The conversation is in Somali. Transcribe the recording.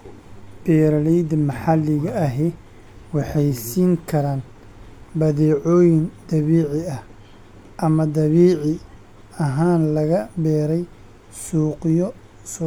Beeralayda maxalliga ahi waxay siin karaan badeecooyin dabiici ah ama dabiici ahaan laga beeray suuqyo soo